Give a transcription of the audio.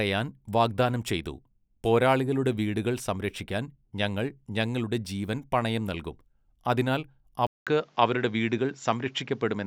Ryan വാഗ്ദാനം ചെയ്തു, 'പോരാളികളുടെ വീടുകൾ സംരക്ഷിക്കാൻ ഞങ്ങൾ ഞങ്ങളുടെ ജീവൻ പണയം നൽകും, അതിനാൽ അവർക്ക് അവരുടെ വീടുകൾ സംരക്ഷിക്കപ്പെടുമെന്ന